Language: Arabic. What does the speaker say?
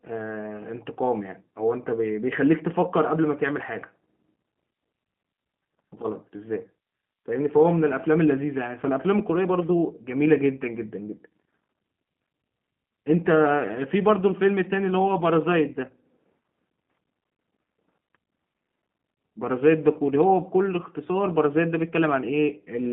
آه انتقام يعني هو انت بي- بيخليك تفكر قبل ما تعمل حاجة غلط بالذات فاهمني فهو من الافلام اللذيذة يعني فالافلام الكورية برضو جميلة جدا جدا جدا انت في برضو الفيلم التاني اللي هو بارازايت ده بارازيت ده كوري هو بكل اختصار بارازيت ده بيتكلم عن ايه